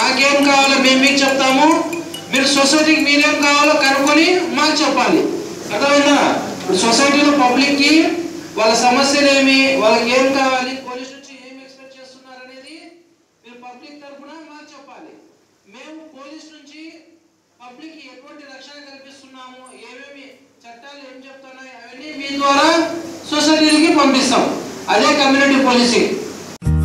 మాకేం కావాలో మేము మీకు చెప్తాము మీరు సొసైటీకి మీరేం కావాలో కనుక్కొని మాకు చెప్పాలి అర్థమైందా ఇప్పుడు సొసైటీలో పబ్లిక్కి వాళ్ళ సమస్యలు ఏమి వాళ్ళకి ఏం కావాలి పోలీస్ నుంచి ఏం ఎక్స్పెక్ట్ చేస్తున్నారు అనేది మీరు పబ్లిక్ తరఫున మాకు చెప్పాలి మేము పోలీస్ నుంచి పబ్లిక్ ఎటువంటి రక్షణ కల్పిస్తున్నాము ఏమేమి చట్టాలు ఏం చెప్తున్నాయి అవన్నీ మీ ద్వారా సొసైటీలకి పంపిస్తాం అదే కమ్యూనిటీ పోలీసింగ్